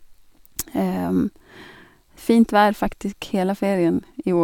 Fint vær faktisk hele ferien i år.